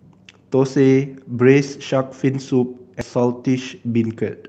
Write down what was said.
thosai Braised Shark Fin Soup and Saltish Beancurd